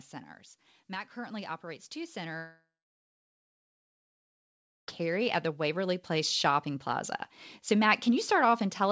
Centers. Matt currently operates two centers, Cary at the Waverly Place Shopping Plaza. So, Matt, can you start off and tell us a little